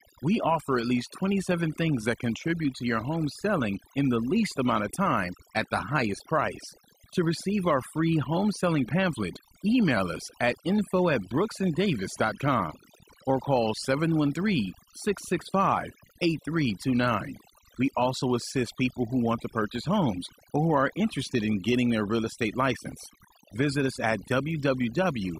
We offer at least 27 things that contribute to your home selling in the least amount of time at the highest price. To receive our free home selling pamphlet, email us at info at brooksanddavis.com or call 713-665-8329. We also assist people who want to purchase homes or who are interested in getting their real estate license. Visit us at